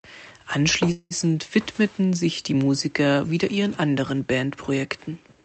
Anschließend widmeten sich die Musiker wieder ihren anderen Bandprojekten.